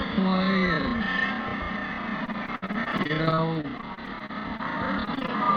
Playing. You know,